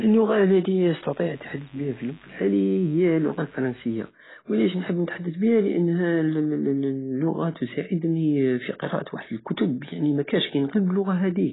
اللغة التي استطيع التحدت بها في الوقت الحالي هي اللغة الفرنسية وعلاش نحب نتحدت بيها لانها ل- اللغة تساعدني في قراءة واحد الكتب يعني مكاش كاين غير باللغة هاديك